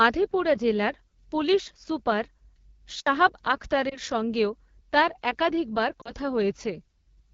মাধেপুরা জেলার police super, Sahab, আখতারের সঙ্গেও, তাঁর একাধিকবার, কথা হয়েছে